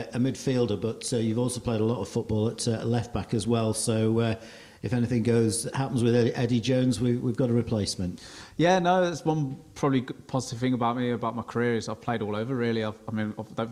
a midfielder but uh, you've also played a lot of football at uh, left back as well so uh, if anything goes happens with Eddie Jones we, have got a replacement yeah no that's one probably positive thing about me about my career is I've played all over really I've, i mean I don't